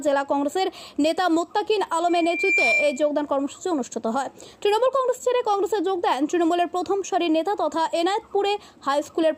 জেলা কংগ্রেসের নেতা মোত্তাকিন আলমের নেতৃত্বে এই যোগদান কর্মসূচি অনুষ্ঠিত হয় তৃণমূল কংগ্রেস ছেড়ে কংগ্রেসে যোগ দেন তৃণমূলের প্রথম সারির নেতা তথা এনায়তপুরে হাই স্কুলের